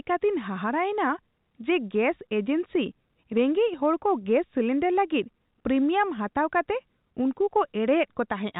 ᱠᱟᱛᱮᱧ ᱦᱟᱦᱟᱲᱟ ᱮᱱᱟ ᱡᱮ ᱜᱮᱥ ᱮᱡᱮᱱᱥᱤ ᱨᱮᱸᱜᱮᱡᱽ ᱦᱚᱲᱠᱚ ᱜᱮᱥ ᱥᱤᱞᱤᱱᱰᱟᱨ ᱞᱟᱹᱜᱤᱫ ᱯᱨᱤᱢᱤᱭᱟᱢ ᱦᱟᱛᱟᱣ ᱠᱟᱛᱮ ᱩᱱᱠᱩ ᱠᱚ ᱮᱲᱮᱭᱮᱫ ᱠᱚ ᱛᱟᱦᱮᱸᱜᱼᱟ